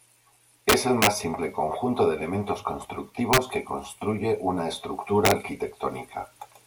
Es el más simple conjunto de elementos constructivos que constituye una estructura arquitectónica.